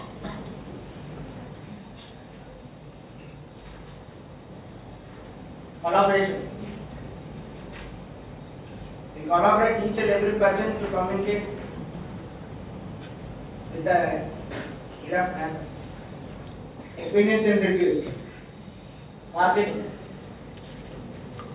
collaboration we collaborate each and every person to communicate with the graph as opinions and reviews marketing